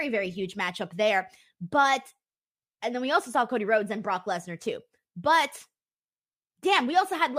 very huge matchup there. But and then we also saw Cody Rhodes and Brock Lesnar too. But damn, we also had